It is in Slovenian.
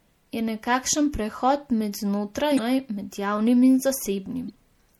Je nekakšen prehod med znotraj in zunaj, med javnim in zasebnim.